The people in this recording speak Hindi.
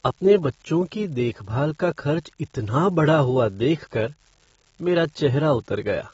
अपने बच्चों की देखभाल का खर्च इतना बढ़ा हुआ देख कर मेरा चेहरा उतर गया।